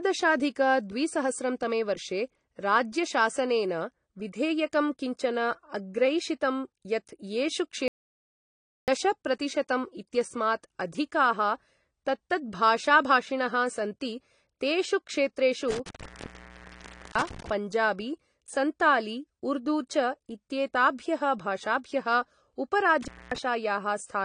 द्वादशाधिक द्विसहस्रं तमे वर्षे राज्यशासनेन विधेयकं किञ्चन अग्रैषितं यत् येषु दश प्रतिशतम् इत्यस्मात् अधिकाः तत्तद्भाषाभाषिणः सन्ति तेषु क्षेत्रेषु पञ्जाबी, संताली, उर्दू च इत्येताभ्यः भाषाभ्यः उप राजभाषायाः